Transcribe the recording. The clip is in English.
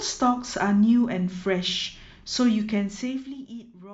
stocks are new and fresh so you can safely eat raw